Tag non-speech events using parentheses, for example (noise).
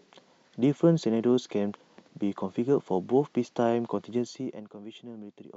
(noise) different sinner toes can be configured for both peacetime contingency and conventional military